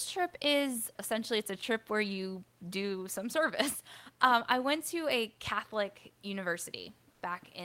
trip is essentially it's a trip where you do some service. Um, I went to a Catholic university back